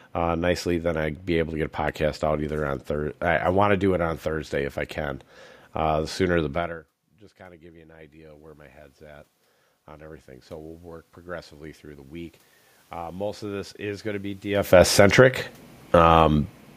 uh, nicely, then I'd be able to get a podcast out either on Thursday. I, I want to do it on Thursday if I can. Uh, the sooner the better. Just kind of give you an idea where my head's at on everything. So we'll work progressively through the week. Uh, most of this is going to be DFS centric. Um,